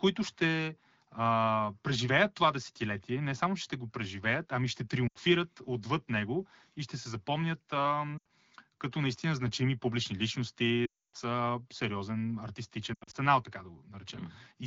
които ще а, преживеят това десетилетие, не само че ще го преживеят, ами ще триумфират отвъд него и ще се запомнят а, като наистина значими публични личности а, сериозен артистичен арсенал, така да го наречем. Mm-hmm.